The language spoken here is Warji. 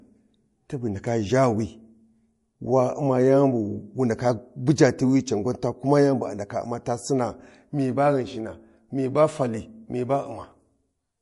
taa bu ndaka zha wi wa umma yani bu wu ndaka buja ti wi can gwan ta sina mi ba ghinshina mi ba fali mi ba umma.